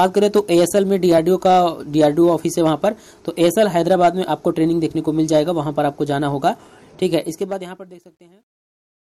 बात करें तो एएसएल में डीआरडीओ का डीआरडीओ ऑफिस है वहाँ पर तो एएसएल हैदराबाद में आपको ट्रेनिंग देखने को मिल जाएगा वहाँ पर आपको जाना होगा ठीक है इसके बाद यहाँ पर देख सकते हैं